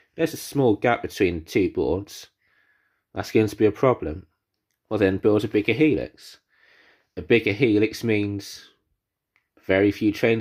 there's a small gap between the two boards. That's going to be a problem. Well, then build a bigger helix. A bigger helix means very few trains